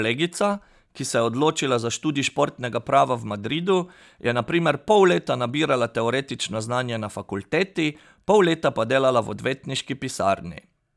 kolegica, ki se je odločila za študij športnega prava v Madridu, je na primer pol leta nabirala teoretično znanje na fakulteti, pol leta pa delala v odvetniški pisarni.